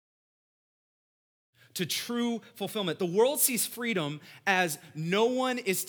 satisfaction, to true fulfillment. The world sees freedom as no one is